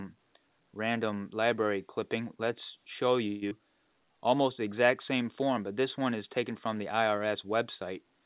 random library clipping, let's show you almost the exact same form, but this one is taken from the IRS website.